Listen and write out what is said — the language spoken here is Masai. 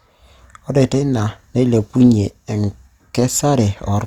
Ore teina neilepunye enkesare oo